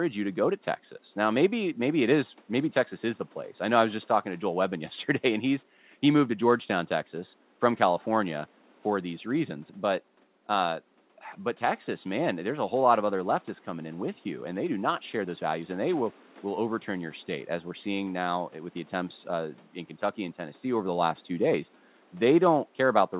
you to go to Texas. Now, maybe, maybe it is, maybe Texas is the place. I know I was just talking to Joel Webbin yesterday, and he's he moved to Georgetown, Texas from California for these reasons. But uh, but Texas, man, there's a whole lot of other leftists coming in with you, and they do not share those values, and they will will overturn your state, as we're seeing now with the attempts uh, in Kentucky and Tennessee over the last two days. They don't care about the